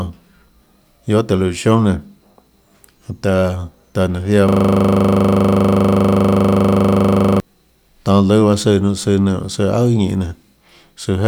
guiohà television nénã taã taã nenã ziaã tanå lùâ bahâ søã nenã søã nenã søã aùà iâ ninê nenã søã